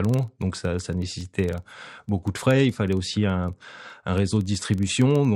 salons, donc ça, ça nécessitait euh, beaucoup de frais. Il fallait aussi un, un réseau de distribution,